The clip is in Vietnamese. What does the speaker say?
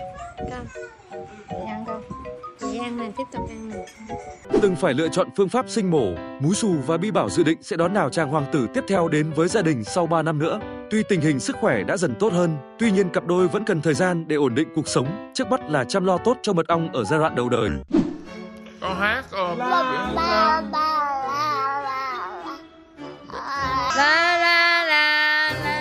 Từng phải lựa chọn phương pháp sinh mổ, Mú Xù và Bi Bảo dự định sẽ đón nào chàng hoàng tử tiếp theo đến với gia đình sau 3 năm nữa. Tuy tình hình sức khỏe đã dần tốt hơn, tuy nhiên cặp đôi vẫn cần thời gian để ổn định cuộc sống, trước mắt là chăm lo tốt cho mật ong ở giai đoạn đầu đời. Con hát ờ, la, la, la, la, la, la.